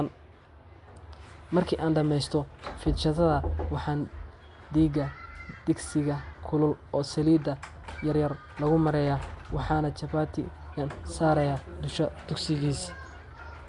Markii aan dhammeeyo fidsashada, waxaan dhigaa digsiga kulul oo saliid yar lagu mariyay, waxaana chapati-ga saaraa dusha